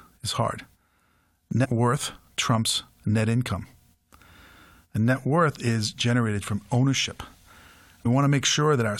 is hard. Net worth trumps net income. And net worth is generated from ownership. want to make sure that our